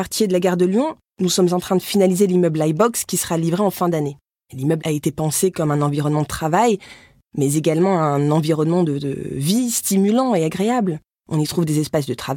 quartier de la gare de Lyon, nous sommes en train de finaliser l'immeuble iBox qui sera livré en fin d'année. L'immeuble a été pensé comme un environnement de travail, mais également un environnement de, vie stimulant et agréable. On y trouve des espaces de travail,